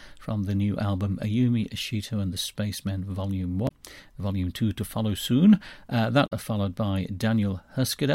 from the new album Ayumi Ishito and the Spacemen Volume Volume 2 to follow soon. Uh, that followed by Daniel Herskedal